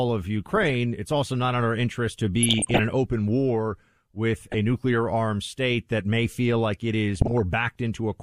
all of Ukraine. It's also not in our interest to be in an open war with a nuclear armed state that may feel like it is more backed into a